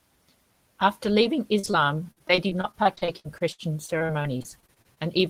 After leaving Islam, they did not partake in Christian ceremonies and